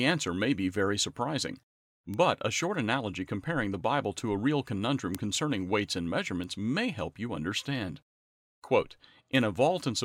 answer may be very surprising, but a short analogy comparing the Bible to a real conundrum concerning weights and measurements may help you understand. Quote, in a vault in